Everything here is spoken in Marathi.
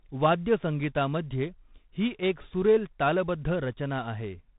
वाद्यसंगीतामध्ये, ही एक सुरेल तालबद्ध रचना आहे.